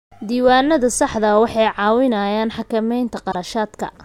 Diiwaanada saxda ah waxay caawiyaan xakamaynta kharashaadka.